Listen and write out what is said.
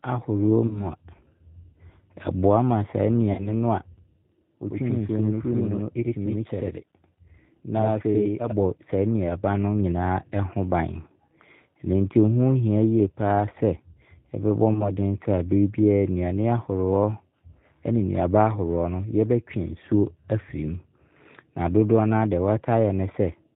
ahoroɔ a, ɛboa ma saa nnuane no a, wo twee nsuo no firi mu no kyɛre. Na afei ɛbɔ saa nnuane ahoroɔ no nyinaa ho ban. Ɛnti ho hia yie paa sɛ wobɛbɔ mmɔden sɛ aberɛ biara mu no, nnuane ahoroɔ ɛne nnuaba ahoroɔ no, yɛbɛtwe nsuo no afiri mu. Na dodoɔ no a deɛ wɔtaa yɛ ne sɛ